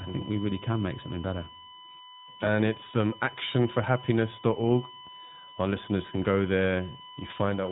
think mm. we really can make something better. And it's um, actionforhappiness.org. Our listeners can go there. You find out